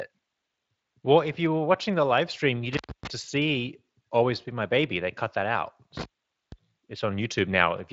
Well, if you were watching the live stream, you to see Always Be My Baby. They cut that out. it's on YouTube now if